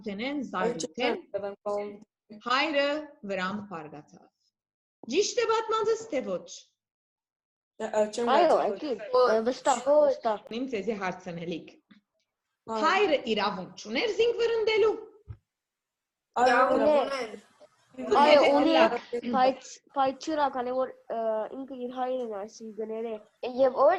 փարգուտենեն զայրուտեն։ Հայրը վրան փարգացավ։ Ճիշտ է պատմածս թե ոչ։ Այո, այդի վստահ, վստահ։ Իմ ցեզի հարցնելիք։ Հայրը իրավունք չուներ զինք վրընդելու։ Այո, ուներ։ Այո, ուներ, բայց բայց չուրա, քանի որ ինքը իր հայրն է, այսինքն գները։ Եվ որ